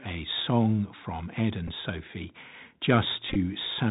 a song from Ed and Sophie just to celebrate